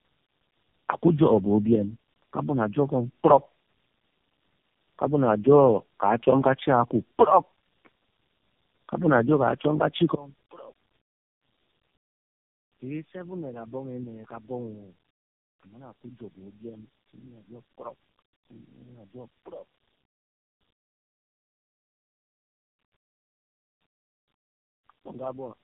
o yo bo bem ar to krong a ban a re yo ka chom ka chi Anki kprog a ban ka chom ka chi Ron kpog ke sel onel ga bonk nke ka bonger o kugor bor bime. kprong eh o yo kpong ka bongeh